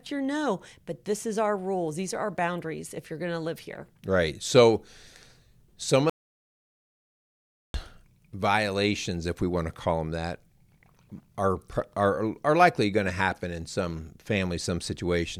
your no, but this is our rules. These are our boundaries if you're going to live here. Right. So some of violations, if we want to call them that, are are are likely going to happen in some families, some situations.